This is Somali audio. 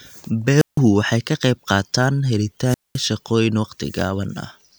Beeruhu waxay ka qaybqaataan helitaanka shaqooyin waqti gaaban ah.